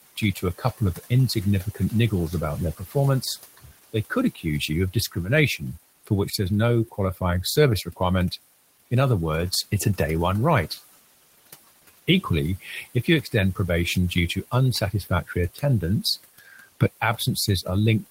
due to a couple of insignificant niggles about their performance, they could accuse you of discrimination, for which there's no qualifying service requirement in other words, it's a day one right. Equally, if you extend probation due to unsatisfactory attendance, but absences are linked to